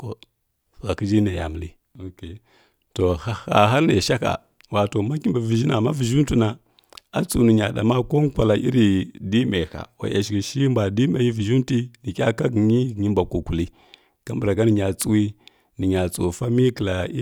suatiʒhə naya məli to həhə har nesha hə mato makimbi viʒhəna maviʒhə untuina a tsuninya ɗa ma ko kalaa viʒhəuntui nuhəa kahalnyi həniyi bua kululə kambrahə niya tsui ninya tsu sami kala